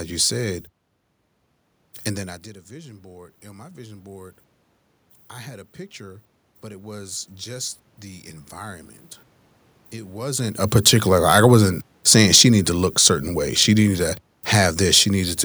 as you said, and then I did a vision board. And my vision board, I had a picture, but it was just the environment. It wasn't a particular. I wasn't saying she needed to look certain way. She needed to have this. She needed to